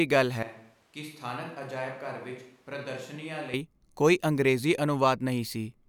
ਗੱਲ ਹੈ ਕਿ ਸਥਾਨਕ ਅਜਾਇਬ ਘਰ ਵਿੱਚ ਪ੍ਰਦਰਸ਼ਨੀਆਂ ਲਈ ਕੋਈ ਅੰਗਰੇਜ਼ੀ ਅਨੁਵਾਦ ਨਹੀਂ ਸੀ।